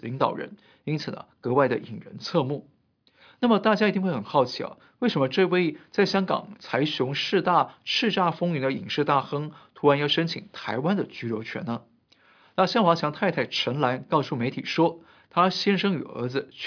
领导人，因此呢格外的引人侧目。那么大家一定会很好奇啊，为什么这位在香港财雄势大、叱咤风云的影视大亨，突然要申请台湾的居留权呢？那向华强太太陈兰告诉媒体说，他先生与儿子确